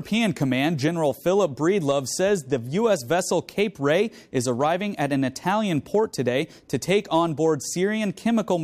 European Command General Philip Breedlove says the U.S. vessel Cape Ray is arriving at an Italian port today to take on board Syrian chemical